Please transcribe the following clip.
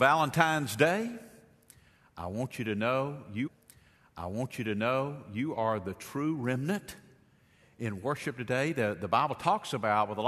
Valentine's Day. I want you to know you are the true remnant in worship today. The, the Bible talks about with a